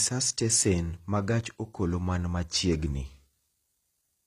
stesen ma gach okoloman machiegni